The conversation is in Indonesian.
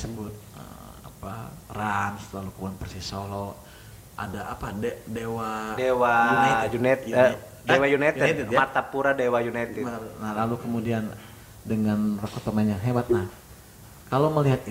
sebut uh, apa Rans lalu kemudian Persis Solo ada apa De Dewa Dewa United, United, United. Uh, Dewa United, United ya? Martapura Dewa United. Nah, lalu kemudian dengan rekrutmen yang hebat. Nah, kalau melihat